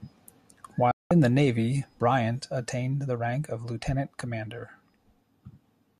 While in the navy, Bryant attained the rank of lieutenant commander.